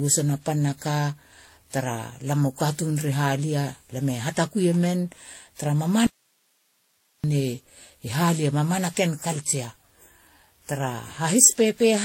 wisono panaka tara lam u katun ri halia. llam e hatakui emen tra mamana ken culture tra hahis pepe